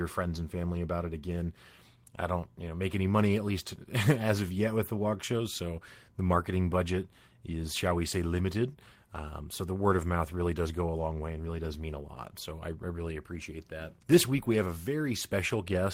your friends and family about it again. I don't, you know, make any money at least as of yet with the walk shows, so the marketing budget is, shall we say, limited. Um, so the word of mouth really does go a long way and really does mean a lot. So I, I, really appreciate that. This week we have a very special guest,